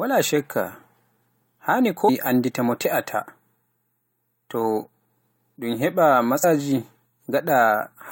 waala shekka haani konmoye anndita mo te'ata ngam to ɗun heɓa matsalaji gaɗa